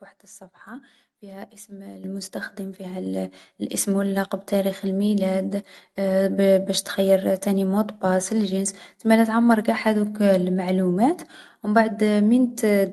افتح حساب جديد. ادخل فيها و مبعد عمّر الخانات لي يخرجولك، نتاع الاسم و اللقب و كلمة المرور مودباس. عمّر قاع الخانات لي يخرجولك. و مبعد